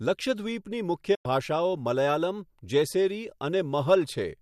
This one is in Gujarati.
લક્ષદ્વીપની મુખ્ય ભાષાઓ મલયાલમ, જેસેરી અને મહલ છે.